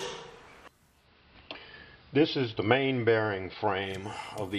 this is the main bearing frame of